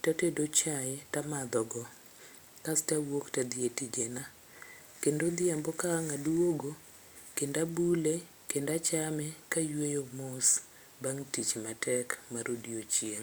tatedo chai tamadho go kasto awuok tadhi e tijena kendo odhiambo ka ang' aduogo kendo abule kendo achame kayueyo mos bang tich matek mar odiochieng